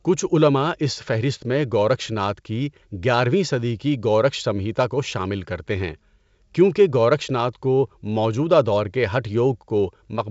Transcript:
کچھ علماء اس فہرست میں گورکشناتھ کی گیارہویں صدی کی گورکش سمہیتا کو شامل کرتے ہیں کیونکہ گورکشناتھ کو موجودہ دور کے ہٹھ یوگ کو